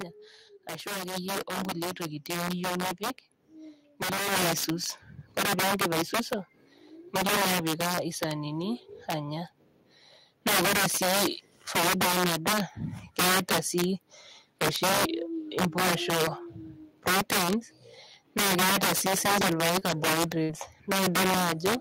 ashu ake iyie o kulie tokitin niyou nipik, nilo naa aisus, ore pee indip aisuso nilo naa apikaa isanini anya, naa ore sii faida ena daa naa eata oshi impoosho Proteins, naa keata sii niche ilpaek Carbohydrates, naa idol naa ajo